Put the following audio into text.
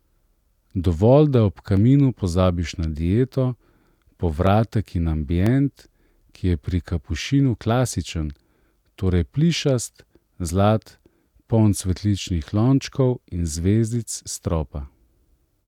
Dovolj, da ob kaminu pozabiš na dieto, povratek in ambient, ki je pri Kapušinu klasičen, torej plišast, zlat, poln cvetličnih lončkov in zvezdic s stropa.